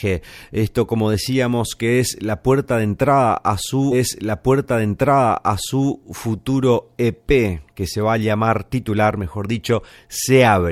Esto, como decíamos, que es la puerta de entrada a su futuro EP, que se va a llamar titular, mejor dicho, se abre.